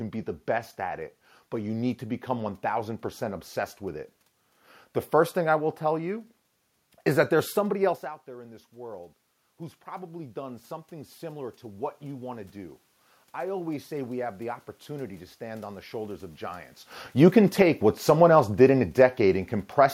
can be the best at it, but you need to become 1000% obsessed with it. The first thing I will tell you is that there's somebody else out there in this world who's probably done something similar to what you want to do. I always say we have the opportunity to stand on the shoulders of giants. You can take what someone else did in a decade and compress